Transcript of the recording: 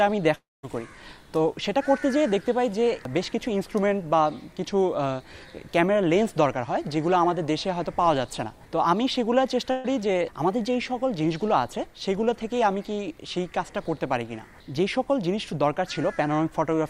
আমি দেখা করি তো সেটা করতে যেয়ে দেখতে পাই যে বেশ কিছু ইনস্ট্রুমেন্ট বা কিছু ক্যামেরা লেন্স দরকার হয় যেগুলো আমাদের দেশে হয়তো পাওয়া যাচ্ছে না তো আমি সেগুলো চেষ্টা করি যে আমাদের যেই সকল জিনিসগুলো আছে সেগুলো থেকেই আমি কি সেই কাজটা করতে পারি কিনা যেই সকল জিনিস দরকার ছিল প্যানোরামিক ফটোগ্রাফি